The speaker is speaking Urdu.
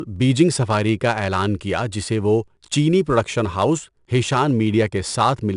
بیجنگ سفاری کا اعلان کیا جسے وہ چینی پروڈکشن ہاؤس ہیشان میڈیا کے ساتھ مل